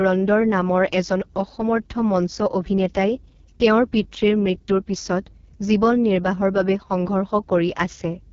পুৰন্দৰ নামৰ এজন অসমৰ্থ মঞ্চ অভিনেতাই তেওঁৰ পিতৃৰ মৃত্যুৰ পিছত জীৱন নিৰ্বাহৰ বাবে সংঘৰ্ষ কৰি আছে।